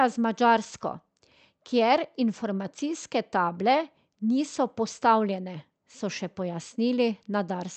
z Madžarsko, kjer informacijske table niso postavljene, so še pojasnili na Darsu.